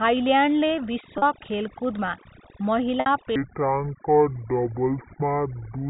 थाइल्यान्डले विश्व खेलकुदमा महिला पेटाङ्क डबल्समा